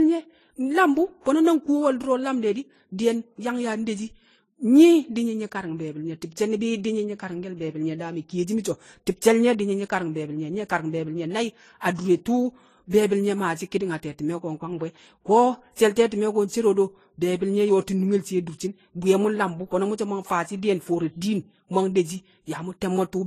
nye̱ nlam bṵ, fo̱no̱ na nkuwo we̱l du̱ro̱ nlam de̱ di̱ di̱ye̱n nyang yaa ndeshi. Nyi̱ di̱ nyi̱ nyi̱ kari̱ng be̱e̱bi̱l nye̱. ti̱bsɦe̱ ni̱bi̱ daa mi̱ kiyeshi mi̱ so̱, ti̱bshe̱l nye̱ di̱ nyi̱ nyi̱ kari̱ng be̱e̱bi̱l nye̱, nye̱ kari̱ng be̱e̱bi̱l nye̱ nai̱. Adure tu̱u̱ be̱e̱bi̱l nye̱ maashi̱ ki̱ni̱ng a te̱ti̱me̱ ko̱ nkwang bu̱ e̱. Ko̱ she̱l te̱ti̱me̱ ko̱ ncero do, be̱e̱bi̱l nye̱ nyo̱o̱tɪn nunge adurshin. Mu̱ nlam bu̱ fo̱no̱ mu̱ sso̱ mu̱ yang faashi̱ fo̱o̱re̱ diin. Mu̱ yang deshi yaa mu̱ te̱mmo̱ tu̱u̱